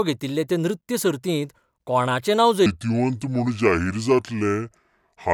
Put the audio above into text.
घेतिल्ले ते नृत्य सर्तींत कोणाचें नांव जैतिवंत म्हूण जाहीर जातलें